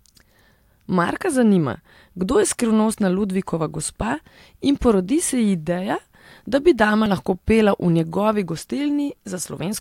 Marka zanima, kdo je skrivnostna Ludvikova gospa, in porodi se ji ideja, da bi dama lahko pela v njegovi gostilni, za slovensko